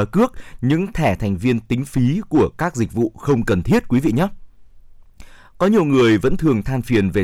cước, những thẻ thành viên tính phí của các dịch vụ không cần thiết quý vị nhé. Có nhiều người vẫn thường than phiền về